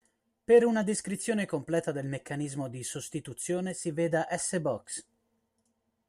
Per una descrizione completa del meccanismo di sostituzione si veda S-box.